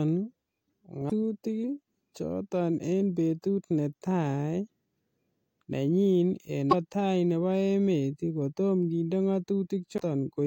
ngatutik choton en betut neta nenyin en murot tai nebo emet kotom kinde ngatutik choton